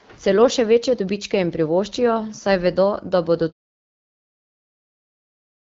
Celo še večje dobičke jim privoščijo, saj vedo, da bodo tudi oni pridobili boljše